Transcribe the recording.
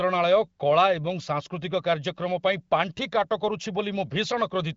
ମନ୍ତ୍ରଣାଳୟ କଳା ଏବଂ ସାଂସ୍କୃତିକ କାର୍ଯ୍ୟକ୍ରମ ପାଇଁ ପାଣ୍ଠି କାଟ କରୁଛି ବୋଲି ମୁଁ ଭୀଷଣ କ୍ରୋଧିତ